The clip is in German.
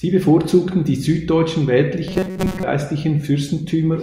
Sie bevorzugten die süddeutschen weltlichen und geistlichen Fürstentümer